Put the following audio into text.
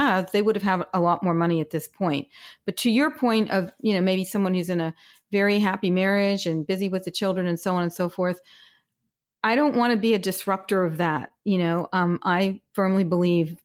have, they would have had a lot more money at this point. But to your point of, you know, maybe someone who's in a very happy marriage and busy with the children and so on and so forth. I don't want to be a disruptor of that. You know, um, I firmly believe